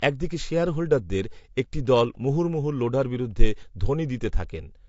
এক দিকে শেয়ারহোল্ডারদের একটি দল মুহুর্মুহু লোঢার বিরুদ্ধে ধ্বনি দিতে থাকেন